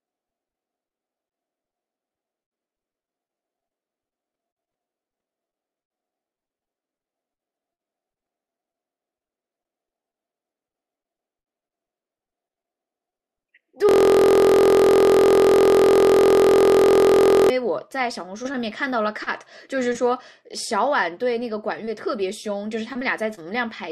对，为我在小红书上面看到了 cut，就是说小婉对那个管乐特别凶，就是他们俩在怎么样排